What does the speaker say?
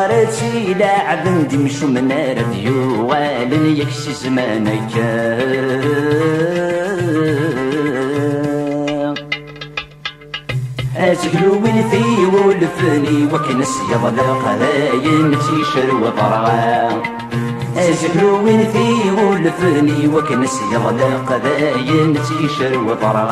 صارت شي لاعب مشو من رد والن يكشي زمانك أتقلو من في ولفني وكنس يضل ذاين تيشر وطرام أجلو في غلفني وكنس يغدا قذاين تيشر وطرعا